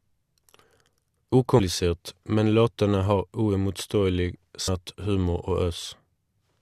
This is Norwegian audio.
Ukomplisert, men låtene har uimotståelig snert, humor og øs.